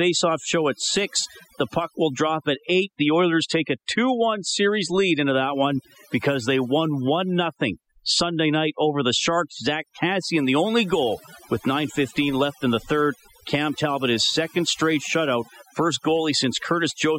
face-off show at 6. The puck will drop at 8. The Oilers take a 2-1 series lead into that one because they won 1-0 Sunday night over the Sharks. Zack Kassian the only goal with 9:15 left in the third. Cam Talbot his second straight shutout, first goalie since Curtis Joseph